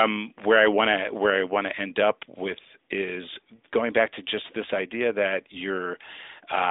I'm where I want to where I want to end up with is going back to just this idea that you're